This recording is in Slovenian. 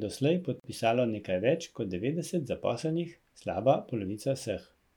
doslej podpisalo nekaj več kot devetdeset zaposlenih, slaba polovica vseh.